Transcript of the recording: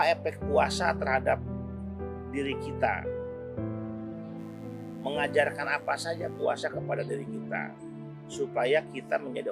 efek puasa terhadap diri kita. Mengajarkan apa saja puasa kepada diri kita supaya kita menjadi